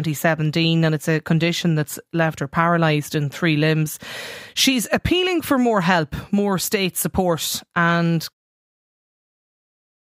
2017, and it's a condition that's left her paralysed in three limbs. She's appealing for more help, more state support, and campaigning for others who are living with the